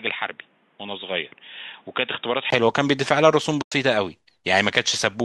الحربي وانا صغير وكانت اختبارات حلوه وكان بيدفع لها رسوم بسيطه قوي يعني ما كانتش سبوبه